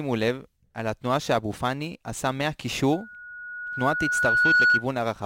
לב, על התנועה שאבו פאני עשה מהקישור, תנועת הצטרפות לכיוון הרחבה,